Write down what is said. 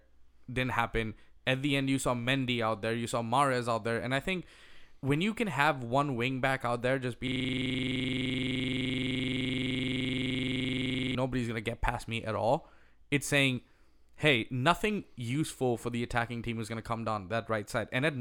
didn't happen. At the end, you saw Mendy out there, you saw Mahrez out there, and I think when you can have one wing back out there just be nobody's gonna get past me at all. It's saying, hey, nothing useful for the attacking team is gonna come down that right side. And at